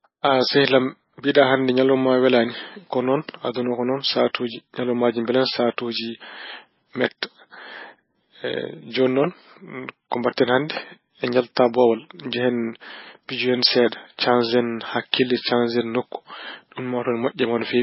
Sehil am mbiyɗa hannde ñalawma ma welaani? Ko noon, aduna o ko noon. Sahaatuuji ñalawma mbelan, sahatuuji metta. Jooni noon? ko mbaɗaten hannde? En njaltataa boowal? Njehen pijohen seeɗa. Saanjen hakkille, saanjen nokku. Ɗum maa taw ina moƴƴi e ma no feewi.